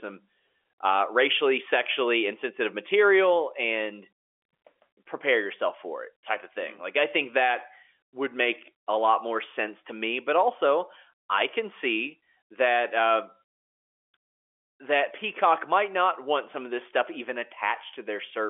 some uh, racially, sexually insensitive material and prepare yourself for it type of thing. Mm. Like, I think that would make a lot more sense to me. But also, I can see that uh, that Peacock might not want some of this stuff even attached to their service.